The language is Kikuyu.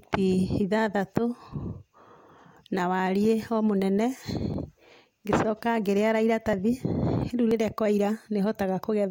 biti ithathatu na wariĩ o mũnene ngĩcoka ngĩrĩara iratathi rĩu rĩrĩa kwoira nĩhotaga kũgetha